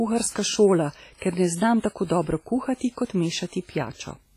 kuharska šola, ker ne znam tako dobro kuhati kot mešati pijačo.